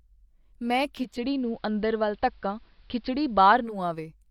ਮੈ ਖਿਚੜੀ ਨੂੰ ਅੰਦਰ ਵਲ ਧੱਕਾਂ, ਖਿੱਚੜੀ ਬਾਹਰ ਨੂੰ ਆਵੇ.